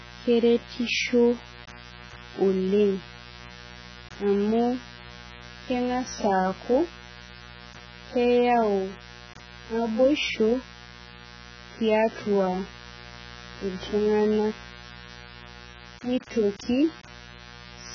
keretisho oleng amu kengasa aaku keyau naboisho tiatua ltunganak nitoki